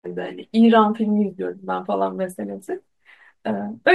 Hani İran filmi izliyorum ben falan meselesi. Ee, öyle